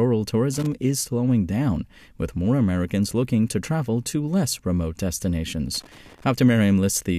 rural tourism is slowing down, with more Americans looking to travel to less remote destinations. Habtemariam lists the